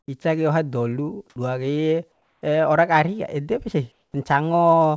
ica kai oha dolu dua kai orak arik edep sih ncango